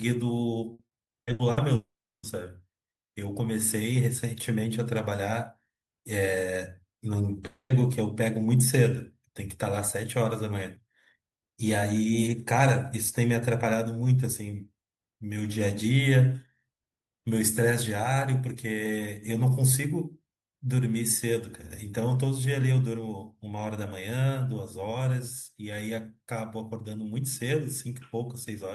conseguido regular meu sabe? Eu comecei recentemente a trabalhar é, num emprego que eu pego muito cedo. Tem que estar lá sete horas da manhã. E aí, cara, isso tem me atrapalhado muito, assim, meu dia a dia. meu estresse diário, porque eu não consigo dormir cedo, cara. Então, todos os dias ali eu durmo uma hora da manhã, duas horas, e aí acabo acordando muito cedo, cinco e pouco, seis